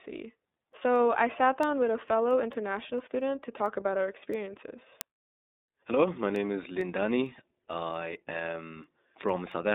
So I sat down with a fellow international student to talk about our experiences. Hello, my name is Lindani. I am from South